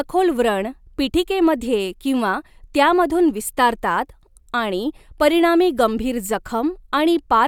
सखोल व्रण, पीठिकेमध्ये किंवा त्यामधून विस्तारतात आणि परिणामी गंभीर जखम आणि